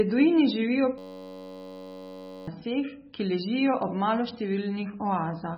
Beduini živijo vaseh, ki ležijo ob maloštevilnih oazah.